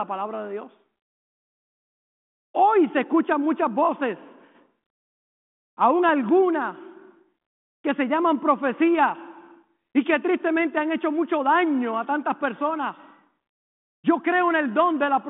La palabra de Dios. Hoy se escuchan muchas voces, aún algunas que se llaman profecías y que tristemente han hecho mucho daño a tantas personas. Yo creo en el don de la